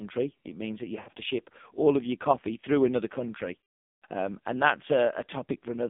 country. It means that you have to ship all of your coffee through another country. Um, and that's a, a topic for another